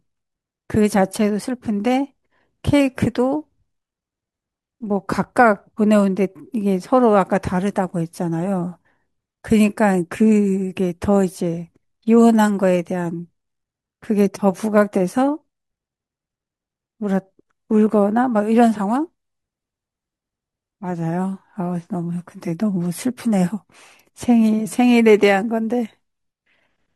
그 자체도 슬픈데, 케이크도 뭐 각각 보내오는데, 이게 서로 아까 다르다고 했잖아요. 그러니까 그게 더 이제, 이혼한 거에 대한 그게 더 부각돼서 울었, 울거나 막 이런 상황? 맞아요. 아, 너무, 근데 너무 슬프네요. 생일, 생일에 대한 건데.